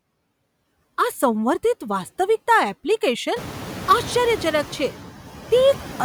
આ સંવર્ધિત વાસ્તવિકતા એપ્લિકેશન આશ્ચર્યજનક છે. તે એક